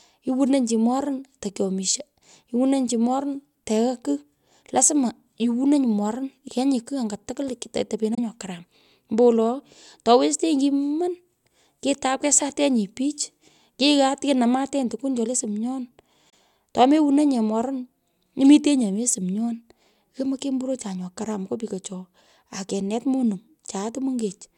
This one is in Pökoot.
iwonunonyi chi morun to kyomisho iwunonyi chi morun teghaa kigh, lazima iwononyi moron, lanyi: kigh anya tokwul te topeno nyo karam, ombowolo, towestenyi kwimon, kitakwesatenyi pich, kiyat kinumutenyi tukwon chole sumyon, tomewononyi morun. imetinyi omo sumyon. Yomoi kemburocha nyo karam nyo pikocho, akenet monung chae to mongech